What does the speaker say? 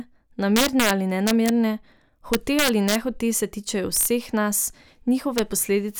namerne ali nenamerne, hote ali nehote se tičejo vseh nas, njihove posledice